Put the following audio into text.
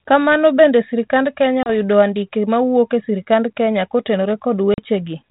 kamano bende sirikand Kenya oyudo andike mawuok e sirikand Kenya kotenore kod weche gi